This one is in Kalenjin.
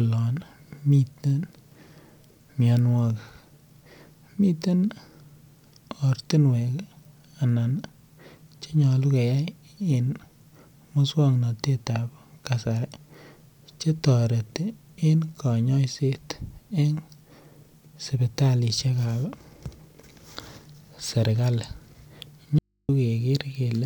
olon miten mianwogik. Miten ortinwek anan che nyalu keyai en muswoknatetab kasari chetoreti en konyoiset en suputalisiekab sergali. keger kele